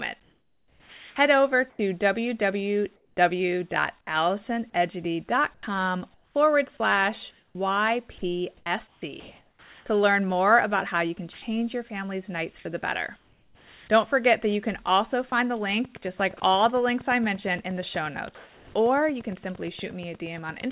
Head over to www.allisonegidi.com forward slash YPSC to learn more about how you can change your family's nights for the better. Don't forget that you can also find the link, just like all the links I mentioned, in the show notes. Or you can simply shoot me a DM on Instagram